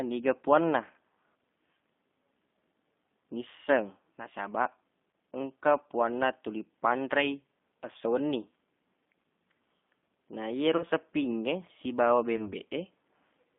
niga puanna nisseng nasabaq engka puanna tuli panre i esso wenni na yero sapingnge sibawa bembeq e